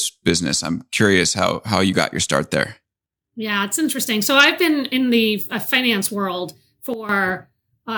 business. I'm curious how how you got your start there. Yeah, it's interesting. So I've been in the uh, finance world for uh,